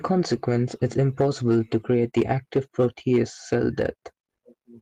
consequence it's impossible to create the active protease cell death.